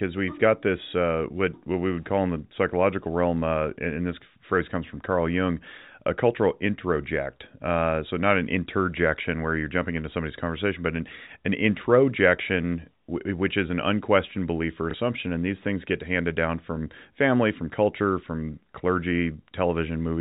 because we've got this uh, what what we would call in the psychological realm, uh, and this phrase comes from Carl Jung, a cultural introject. Uh, so not an interjection where you're jumping into somebody's conversation, but an an introjection which is an unquestioned belief or assumption. And these things get handed down from family, from culture, from clergy, television, movies,